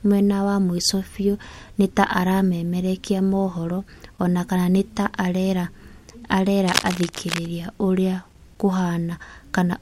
mwena wa mũico biũ nĩta aramemerekia mohoro, ona kana nĩta arera, arera athikĩrĩria ũrĩa kũhana kana